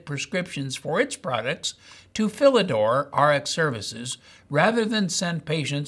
prescriptions for its products to Philidor RX services rather than send patients